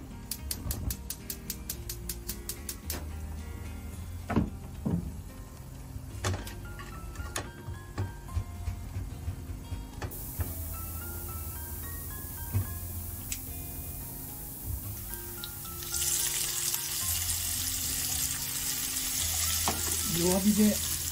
弱火で炒めていき